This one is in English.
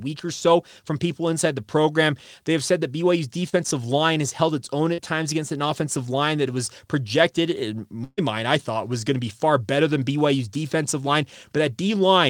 week or so from people inside the program. They have said that BYU's defensive line has held its own at times against an offensive line that was projected, in my mind, I thought was going to be far better than BYU's defensive line. But that D line